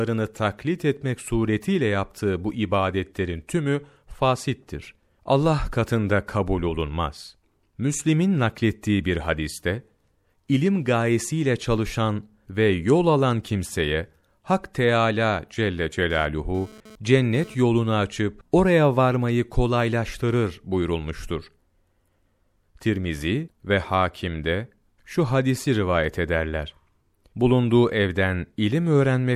taklit etmek suretiyle yaptığı bu ibadetlerin tümü fasittir. Allah katında kabul olunmaz. Müslim'in naklettiği bir hadiste, ilim gayesiyle çalışan ve yol alan kimseye Hak Teala Celle Celaluhu cennet yolunu açıp oraya varmayı kolaylaştırır buyurulmuştur. Tirmizi ve Hakim'de şu hadisi rivayet ederler. Bulunduğu evden ilim öğrenmek